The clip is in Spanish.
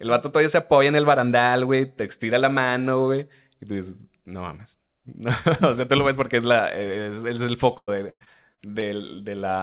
el vato todavía se apoya en el barandal, güey, te estira la mano, güey, y tú dices, no mames. o sea, tú lo ves porque es, la, es, el foco de, la,